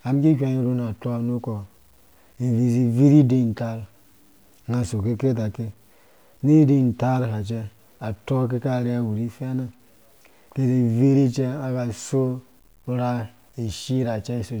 har ki hwɛng rũn atɔ nukɔ? Mĩvĩ zĩ virhi idin tarr ngã so keketake nũ idin tarrha nɔ cɛ atɔ karhɛɛ wunu fɛnnã ki zĩ virhi cɛ ngã adɔsa